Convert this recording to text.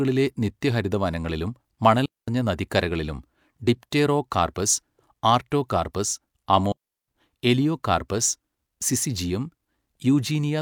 നിത്യഹരിതവനങ്ങളിലും മണൽനിറഞ്ഞ നദിക്കരകളിലും dipterocarpus, artocarpus, amoora, elaeocarpus, syzygium, Eugenia